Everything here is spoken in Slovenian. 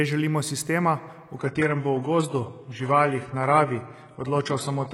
res želimo sistema, v katerem bo o gozdu, živalih, naravi odločal samo